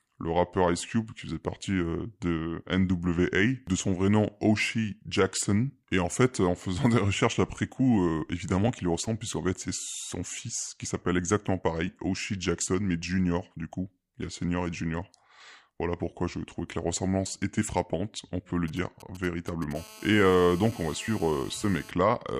le rappeur Ice Cube qui faisait partie euh, de NWA, de son vrai nom Oshie Jackson. Et en fait, en faisant des recherches après coup, évidemment qu'il ressemble, puisqu'en fait c'est son fils qui s'appelle exactement pareil, Oshie Jackson, mais junior du coup. Il y a senior et junior. Voilà pourquoi je trouvais que la ressemblance était frappante, on peut le dire véritablement. Et euh, donc on va suivre euh, ce mec-là,